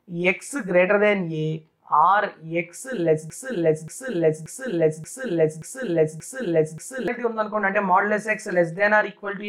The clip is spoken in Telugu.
X greater than A or x less equality ఉందనుకోండి అంటే modulus x less than or equal to